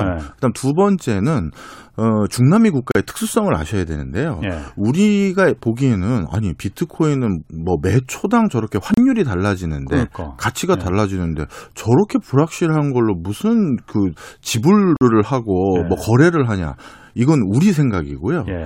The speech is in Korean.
그다음 두 번째는 어, 중남미 국가의 특수성을 아셔야 되는데요. 예. 우리가 보기에는 아니 비트코인은 뭐매 초당 저렇게 환율이 달라지는데 그러니까. 가치가 예. 달라지는데 저렇게 불확실한 걸로 무슨 그 지불을 하고 예. 뭐 거래를 하냐. 이건 우리 생각이고요. 예.